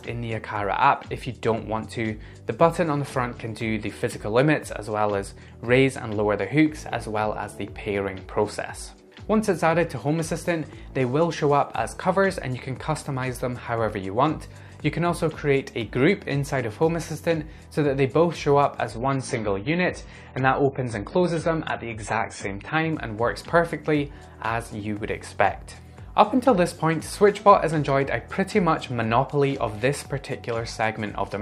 in the Aqara app if you don't want to. The button on the front can do the physical limits as well as raise and lower the hooks as well as the pairing process. Once it's added to Home Assistant, they will show up as covers and you can customize them however you want. You can also create a group inside of Home Assistant so that they both show up as one single unit and that opens and closes them at the exact same time and works perfectly as you would expect. Up until this point, SwitchBot has enjoyed a pretty much monopoly of this particular segment of the